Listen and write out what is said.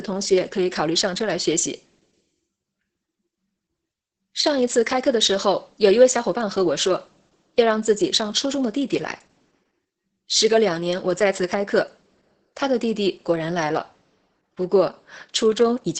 同学可以考虑上车来学习。上一次开课的时候，有一位小伙伴和我说要让自己上初中的弟弟来，时隔两年我再次开课，他的弟弟果然来了。不过，初中已